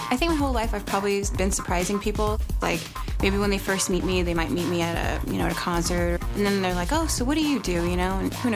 I think my whole life I've probably been surprising people. Like maybe when they first meet me, they might meet me at a, you know, at a concert. And then they're like, oh, so what do you do, you know? And who